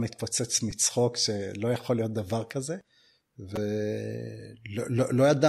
התפוצץ מצחוק שלא יכול להיות דבר כזה. ולא לא, לא ידענו